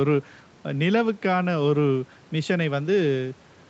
ஒரு நிலவுக்கான ஒரு மிஷனை வந்து